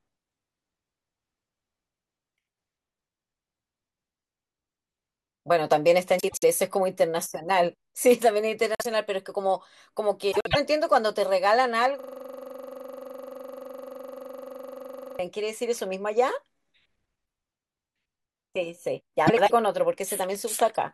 Bueno, también está en Chile, eso es como internacional. Sí, también es internacional, pero es que como, como que yo lo entiendo cuando te regalan algo, regalen. ¿Quiere decir eso mismo allá? Sí, sí. Ya dale con otro, porque ese también se usa acá.